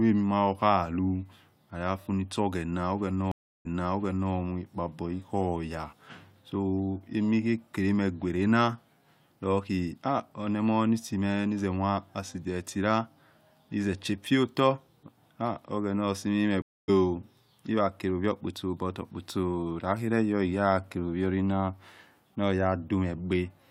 maluemimayohalu lah afu nisho oghena oghena lomuokpabor inuoya, so emikelemeguoreha lohi emonisime nize moh accident la nize che etfe otor oghena simi megbe hilakhiloluo opotso but opotso laheroyo iyakhe lowo opotso noya dume gbe